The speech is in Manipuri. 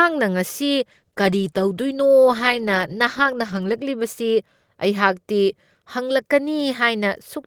ꯉꯁꯤ ꯀꯔꯤ ꯇꯧꯗꯣꯏꯅꯣ ꯍꯥꯏꯅ ꯅꯍꯥꯛꯅ ꯍꯪꯂꯛꯂꯤꯕꯁꯤ ꯑꯩꯍꯥꯛꯇꯤ ꯍꯪꯂꯛꯀꯅꯤ ꯍꯥꯏꯅ